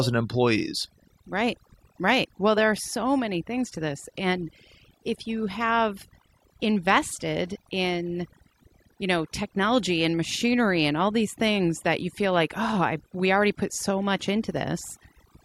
employees? Right, right. Well, there are so many things to this. And if you have invested in, you know, technology and machinery and all these things that you feel like, oh, I, we already put so much into this,